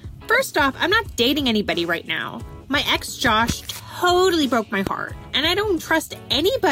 First off, I'm not dating anybody right now. My ex Josh totally broke my heart, and I don't trust anybody